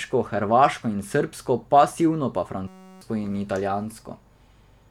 hrvaško in srbsko, pasivno pa francosko in italijansko.